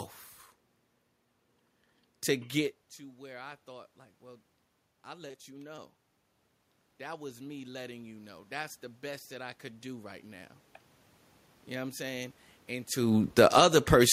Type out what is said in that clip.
to get to where I thought, like, well, I let you know. That was me letting you know. That's the best that I could do right now. You know what I'm saying? And to the other person,